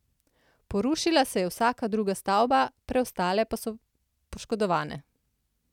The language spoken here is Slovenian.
Porušila se je vsaka druga stavba, preostale pa so poškodovane.